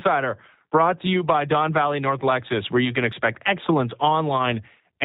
insider, brought to you by Don Valley North Lexus, where you can expect excellence online